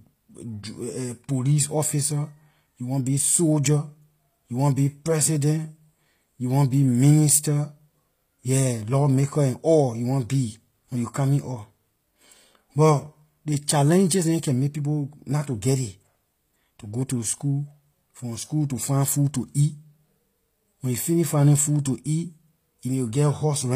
police officer you want be soldier you want be president you want be minister yeah lawmaker and all you want be when you coming up buh ley challenges neh can make people not to geh it to go to school from school to find food to eat when you fini finding food to eat you need to get house